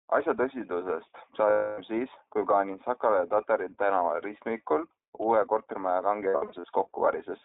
Asja tõsidusest saadi siis, kui Ganin Sakala ja Tatari tänava ristmikul uue kortermaja kangialuses kokku varises.